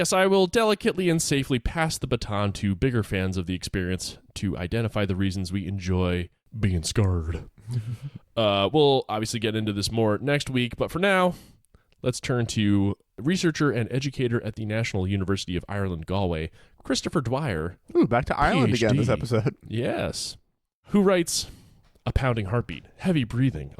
yes, I will delicately and safely pass the baton to bigger fans of the experience to identify the reasons we enjoy being scarred. uh, we'll obviously get into this more next week, but for now, let's turn to researcher and educator at the National University of Ireland, Galway, Christopher Dwyer. Ooh, back to Ireland PhD, again this episode. Yes. Who writes A pounding heartbeat, heavy breathing,